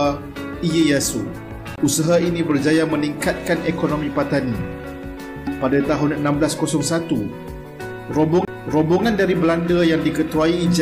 Ieyasu. Usaha ini berjaya meningkatkan ekonomi Patani. Pada tahun 1601, rombongan dari Belanda yang diketuai